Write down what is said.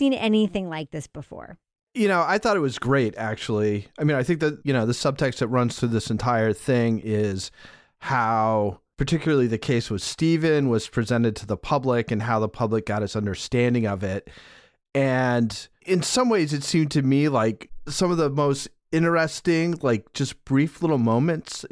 seen anything like this before. You know, I thought it was great, actually. I mean, I think that, you know, the subtext that runs through this entire thing is how particularly the case with Steven was presented to the public and how the public got its understanding of it. And in some ways, it seemed to me like some of the most interesting, like just brief little moments